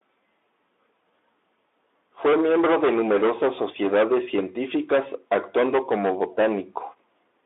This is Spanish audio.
Fue miembro de numerosas sociedades científicas, actuando como botánico.